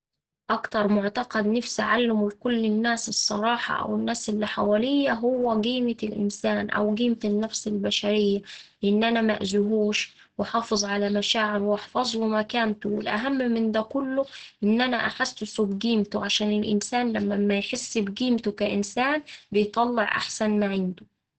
أكتر معتقد نفسي أعلمه لكل الناس الصراحة أو الناس اللي حواليه هوه قيمة الإنسان أو قيمة النفس البشرية، إن أنا مأذيهوش وأحافظ على مشاعره وأحفظله مكانته والأهم من دا كله إن أنا أحسسه بقيمته عشان الإنسان لما أما يحس بقيمته كإنسان بيطلع أحسن ما عنده.